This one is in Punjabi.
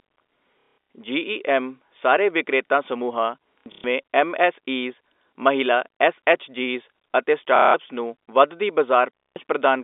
ਜੀਈਐੱਮ ਸਾਰੇ ਵਿਕਰੇਤਾ ਸਮੂਹਾਂ ਜਿਵੇਂ ਐਮਐਸਈਜ਼, ਮਹਿਲਾ ਐਸਐਚਜੀਜ਼ ਅਤੇ ਸਟਾਰਟਅਪਜ਼ ਨੂੰ ਵੱਧਦੀ ਬਾਜ਼ਾਰ ਪਹੁੰਚ ਪ੍ਰਦਾਨ